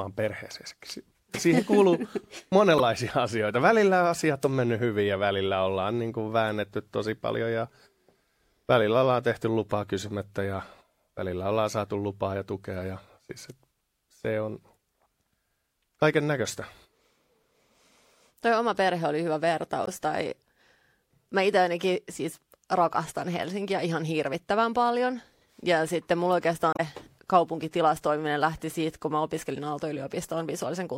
omaan perheeseensäkin siihen kuuluu monenlaisia asioita. Välillä asiat on mennyt hyvin ja välillä ollaan niin kuin väännetty tosi paljon ja välillä ollaan tehty lupaa kysymättä ja välillä ollaan saatu lupaa ja tukea ja siis se on kaiken näköistä. Toi oma perhe oli hyvä vertaus tai mä itse ainakin siis rakastan Helsinkiä ihan hirvittävän paljon. Ja sitten mulla oikeastaan se kaupunkitilastoiminen lähti siitä, kun mä opiskelin Aalto-yliopistoon visuaalisen